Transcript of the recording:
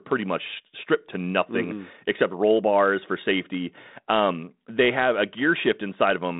pretty much stripped to nothing mm. except roll bars for safety. Um, they have a gear shift inside of them.